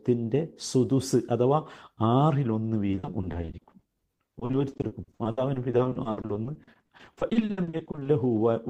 സ്വത്തിൻ്റെ സുദുസ് അഥവാ ആറിലൊന്ന് വീതം ഉണ്ടായിരിക്കും ഓരോരുത്തർക്കും മാതാവിനും പിതാവിനും ആറിലൊന്ന് فإن لم يكن له